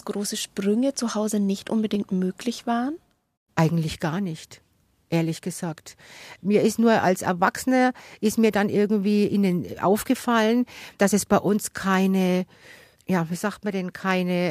große Sprünge zu Hause nicht unbedingt möglich waren? Eigentlich gar nicht ehrlich gesagt. Mir ist nur als Erwachsener ist mir dann irgendwie ihnen aufgefallen, dass es bei uns keine ja, wie sagt man denn, keine,